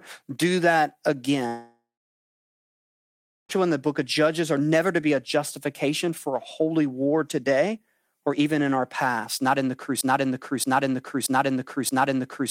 do that again. and the book of Judges are never to be a justification for a holy war today or even in our past, not in the Crusades,